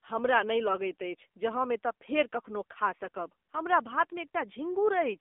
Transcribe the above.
हमरा नहि लगैत अछि जे हम एतऽ फेर कखनो खा सकब, हमर भातमे एकटा झींगुर अछि।